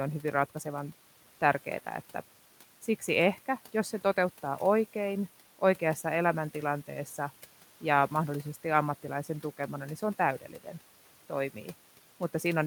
on hyvin ratkaisevan tärkeää, että siksi ehkä, jos se toteuttaa oikein, oikeassa elämäntilanteessa ja mahdollisesti ammattilaisen tukemana, niin se on täydellinen, toimii. Mutta siinä on